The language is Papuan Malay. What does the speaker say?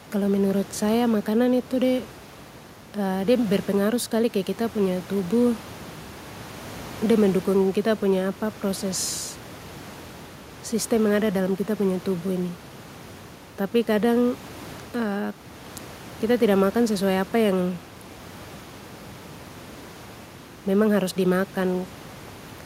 Kalo menurut saya makanan itu de de berpengaruh skali ke kita punya tubuh, de mendukung kita punya proses, sistem yang ada dalam kita punya tubuh ini. Tapi kadang kita tida makan sesuai apa yang, memang harus dimakan.